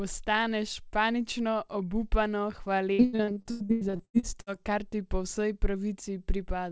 postaneš panično, obupano hvaležen tudi za tisto, kar ti po vsej pravici pripada?